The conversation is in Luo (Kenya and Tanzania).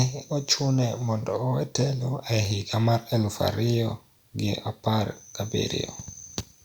ochune mondo owe telo e higa mar aluf ariyo gi apar gabiryo